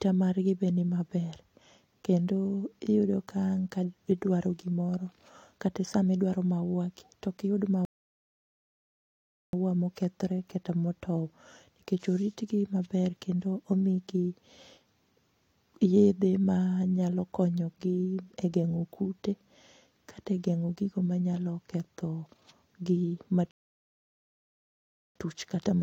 margi be ni maber kendo iyudo ka ang' giduaro gimoro kata samiduaro maua gi to okiyud maua mokethre kata motou nikech oritgi maber kendo omigi yedhe manyalo konyogi e geng'o kute kata e geng'o gigo manyalo kethogi matuch katamana